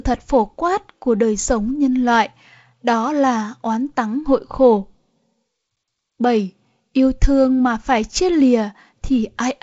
thật phổ quát của đời sống nhân loại, đó là oán tắng hội khổ. 7. Yêu thương mà phải chia lìa thì ai